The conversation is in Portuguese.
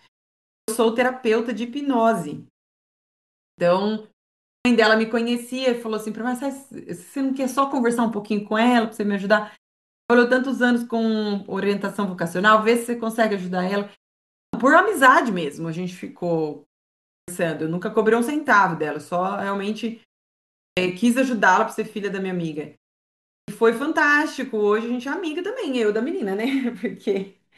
sou terapeuta de hipnose. Então, mãe dela me conhecia e falou assim para mim, "Mas você não quer só conversar um pouquinho com ela para você me ajudar? Você trabalhou tantos anos com orientação vocacional, vê se você consegue ajudar ela. por amizade mesmo, a gente ficou conversando. Eu nunca cobrei um centavo dela, só realmente é, quis ajudá-la por ser filha da minha amiga. foi fantástico. Hoje a gente é amiga também, eu da menina, né? Porque